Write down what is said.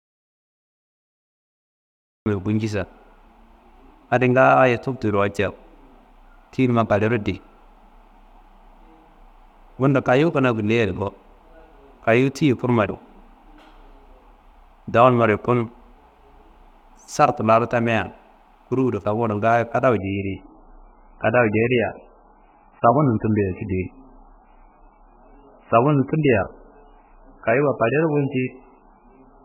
kambe bunci sa adi ngayo tultiyiro walca tiyi numa kalewuro di. Bundo kayowu gulei adi ko, kayowu tiye kurmadi ko dowu nummaro yukun sardu laro tamia kururo kafuro ngaay kadafu jeyiri, kadafu jeyiriya sabunin tulia kidayi, safunin tulia kayowa kalewu walcie